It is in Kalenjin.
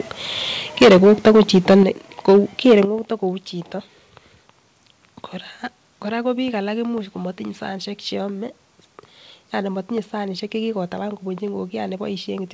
ikere ngokto ko chito ne kere ngokto kou chito. Koraa Koraa ko bik alak koimuch komotinye sanishek che home yani motinyee sanishek chekikotapan kobunchi ngokik yani boishet kityok